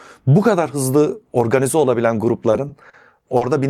Bu kadar hızlı organize olabilen grupların orada